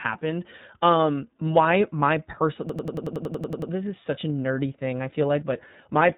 happened um my my personal this is such a nerdy thing i feel like but my